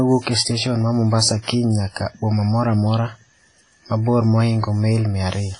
e stesen ma mombasa kiny nyaka boma moro amora ma bor mohingo mail mia ariyo